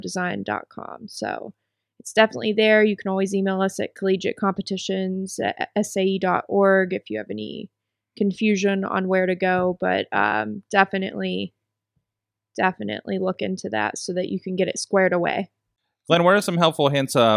saerodesign.com. So it's definitely there. You can always email us at collegiatecompetitions at sae.org if you have any confusion on where to go, but um, definitely definitely look into that so that you can get it squared away. Glenn, what are some helpful hints uh,